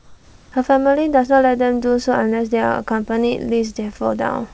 her family does not let them do so unless they are accompanied lest they fall down